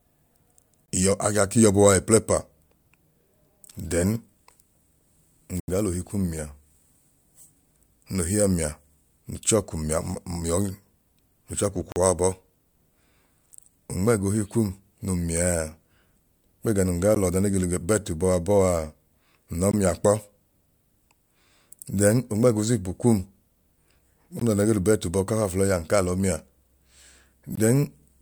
iyọ aga k'iyọbu a ẹplẹpa then nga l'ohi kum mia, nl'ohia mia nl'uchọọku mia miọ nl'uchọku kwọọ abọọ. n'nmẹẹgohi kum nun mia aa nmẹ ẹga nun gaa l'ọda ne ge l'ubẹlt bọọ bọọaa, nlọ mia kpọ then onmẹ ẹgu zipu kum mẹ ml'ọda ne ge l'ubẹlt bọọ ka faafulẹyi aa nkaa lọ mia, then